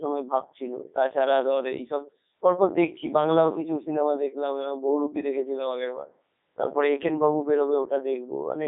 ছমছমে ভাব ছিল তাছাড়া ধর এইসব পরপর দেখছি বাংলাও কিছু সিনেমা দেখলাম আহ, বহুরূপী দেখেছিলাম আগের বার তারপরে একেন বাবু বেরোবে ওটা দেখবো মানে